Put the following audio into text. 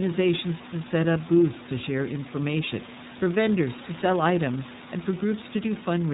organizations to set up booths to share information, for vendors to sell items, and for groups to do